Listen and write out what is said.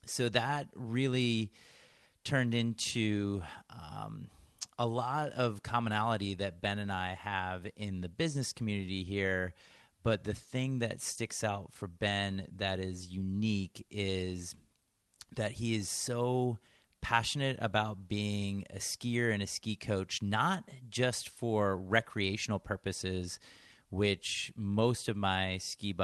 so that really turned into um, a lot of commonality that ben and i have in the business community here but the thing that sticks out for ben that is unique is that he is so passionate about being a skier and a ski coach, not just for recreational purposes, which most of my ski